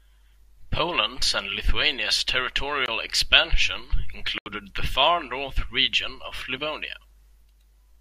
Poland's and Lithuania's territorial expansion included the far north region of Livonia.